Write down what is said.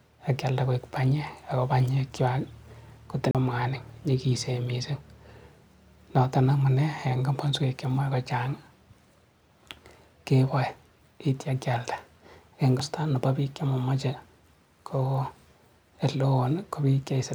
akyalda koik banyek ako banyekwak kotindoo mwanik nyikisen mising noton amunee en komoswek chemoe kochang keboe itia kyalda ,en komosta nepo biik chemomoche koo eleon ko biik che